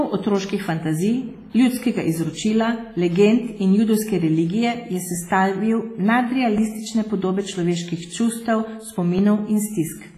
otroških fantazij, ljudskega izročila, legend in judovske religije je sestavil nadrealistične podobe človekovih čustev, spominov in stisk.